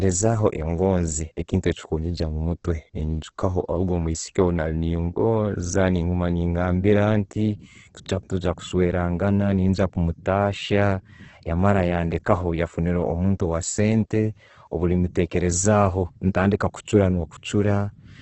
Ntekerezaho engozi, ekintu echikunyinja omumutwe, nenyijukaho ogwo omwisiki nemugonza nenguma ne magambira nti netwijja kuswerangana, nenija kumutahya, yamara yandekaho bweyafunire omuntu owa sente. Obulibwebitekerezaho, ntandika kuchura no'kuchura.